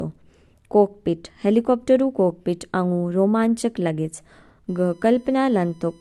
कोकपीट, हेलिकॉपटरउ कोकपीट आंगु रोमांचक लागेच, ग कलपना लानतौक